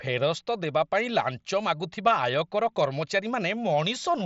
ଫେରସ୍ତ ଦେବା ପାଇଁ ଲାଞ୍ଚ ମାଗୁଥିବା ଆୟକର କର୍ମଚାରୀମାନେ ମଣିଷ